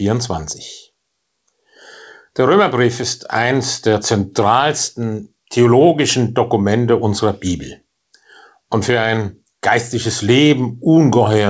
24. Der Römerbrief ist eins der zentralsten theologischen Dokumente unserer Bibel und für ein geistliches Leben ungeheuer